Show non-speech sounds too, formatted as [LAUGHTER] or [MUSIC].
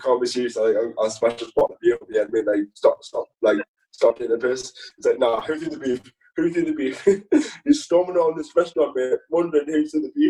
can't be serious. I like, I'll smash this bottle of beer up the end, mate. Like, stop, stop, like, stop taking the piss. It's like, nah, who threw the beef? Who threw the beef? [LAUGHS] He's storming around this restaurant, mate, wondering who threw the beef.